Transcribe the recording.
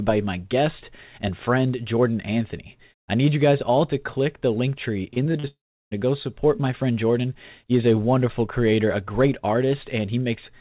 by my guest and friend, Jordan Anthony. I need you guys all to click the link tree in the to go support my friend Jordan. He is a wonderful creator, a great artist, and he makes